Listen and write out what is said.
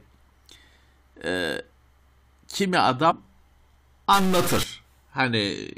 e, kimi adam anlatır. Hani